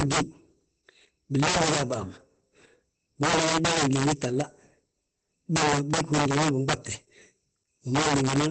bigini binlénti ga a bàa ma, bigolla gaaj bég gí ngi giinji gtahla, beg ma bég húri njali ma binɓabe. Wi man tíngana